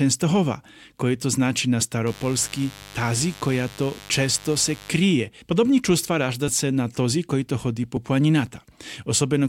Ченстохова, което значи на старополски tazi koja to često se krije. Podobni čustva ražda se na tozi koji to hodi po planinata. Osobeno